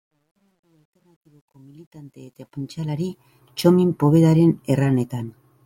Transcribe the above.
Mugimendu alternatiboko militante eta pentsalari Txomin Povedaren erranetan.